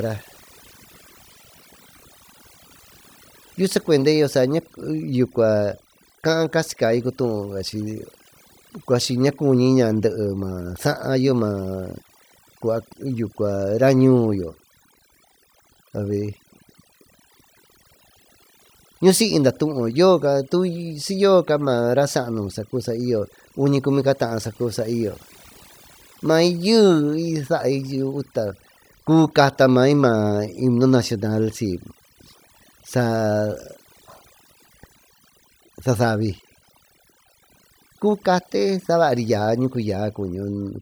yuu sacuede kaa casicai cutuú cuachi ña cuñi ñaa dee maa saá maayo maa raa ñuuyo avi nusiy datuuyo tuu siy yoca maara saanu saa cubi saayo bichi uñi cumi cataa saacubi saayyo mai yee i say utale cubi cata ma himno nacional sa savi cubi cati sabaari yaa cuñiyo